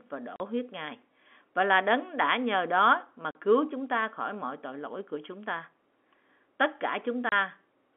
và đổ huyết Ngài. Và là đấng đã nhờ đó mà cứu chúng ta khỏi mọi tội lỗi của chúng ta. Tất cả chúng ta